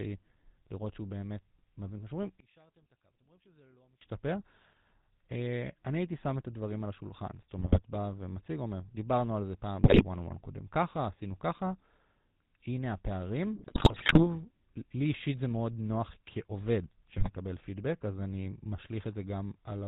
לראות שהוא באמת מבין מה שאומרים. אישרתם את הקו, אתם רואים שזה לא משתפר. אה, אני הייתי שם את הדברים על השולחן, זאת אומרת, בא ומציג, אומר, דיברנו על זה פעם ב-one on one קודם ככה, עשינו ככה, הנה הפערים, חשוב, לי אישית זה מאוד נוח כעובד שמקבל פידבק, אז אני משליך את זה גם על